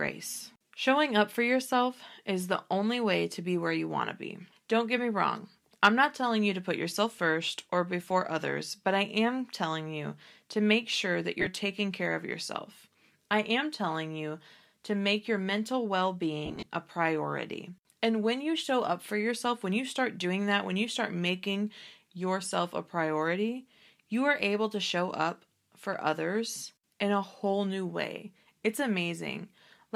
grace. Showing up for yourself is the only way to be where you want to be. Don't get me wrong. I'm not telling you to put yourself first or before others, but I am telling you to make sure that you're taking care of yourself. I am telling you to make your mental well being a priority. And when you show up for yourself, when you start doing that, when you start making yourself a priority, you are able to show up for others in a whole new way. It's amazing.